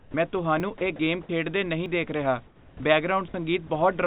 ਮੈਂ ਤੁਹਾਨੂੰ ਇਹ ਗੇਮ ਖੇਡਦੇ ਨਹੀਂ ਦੇਖ ਰਿਹਾ। ਬੈਕਗ੍ਰਾਉਂਡ ਸੰਗੀਤ ਬਹੁਤ